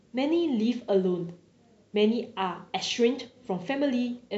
many live alone many are estranged from family